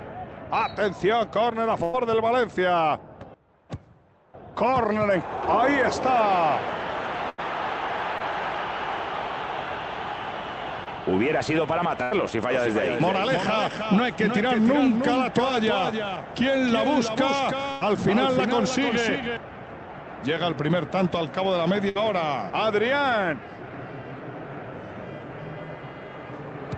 Atención, córner a favor del Valencia. Córner. Ahí está. Hubiera sido para matarlo si falla desde ahí. Moraleja, no hay que tirar nunca la toalla. Quien la busca, al final la consigue. Llega el primer tanto al cabo de la media hora. Adrián.